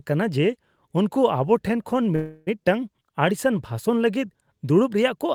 ᱠᱟᱱᱟ ᱡᱮ ᱩᱱᱠᱩ ᱟᱵᱚᱴᱷᱮᱱ ᱠᱷᱚᱱ ᱢᱤᱫᱴᱟᱝ ᱟᱹᱲᱤᱥᱟᱱ ᱵᱷᱟᱥᱚᱱ ᱞᱟᱹᱜᱤᱫ ᱫᱩᱲᱩᱵ ᱨᱮᱭᱟᱜ ᱠᱚ